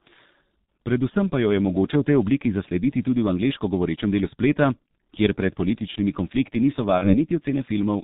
Predvsem pa jo je mogoče v tej obliki zaslediti tudi v angleško govorečem delu spleta, kjer pred političnimi konflikti niso varne niti ocene filmov